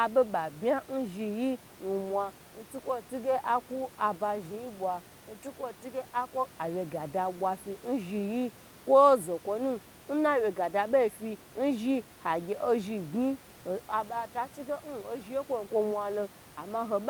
abo ba bmi n zhi yi nmwa ntukwo tige aku aba zhi yi bwa ntuke tige aku awagda bwa nzhi yi kwa zokwo nna wye ga da bo fi n zhi agye ozhi gyn abata chige ozhiga kwo yi gye kwo mwalon ama oba